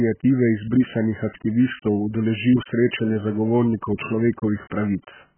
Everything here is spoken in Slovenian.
iniciative izbrisanih aktivistov udeležil srečanje zagovornikov človekovih pravic.